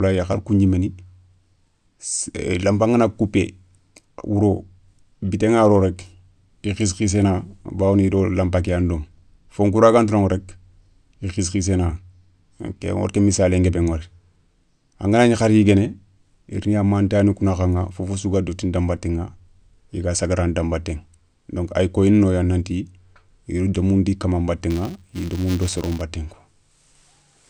poulayé gna har kou ñiméni lampa ngana koupé wouro biten gana ro rek i khissi khisséna. Bawoni i do lampa ké ya ndomi fon khoura ganta noηa rek i khissi khisséna woda ken missalen guebe wori. Anga na ñi hara yiguene i riina mantaani kou nakhaa, fofo sou ga dotini dan nbatéηa i ga sagarana dan baté donc ay koyi noya nanti i ya domini di kaman nbaté i yi domini do soro